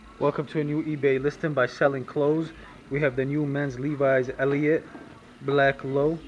Welcome to a new eBay listing by Selling Clothes. We have the new men's Levi's Elliott black low,